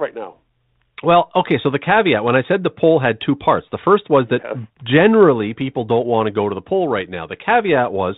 right now. Well, okay, so the caveat when I said the poll had two parts, the first was that generally people don't want to go to the poll right now. The caveat was,